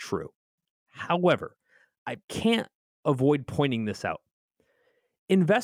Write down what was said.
true. However, I can't avoid pointing this out. Investors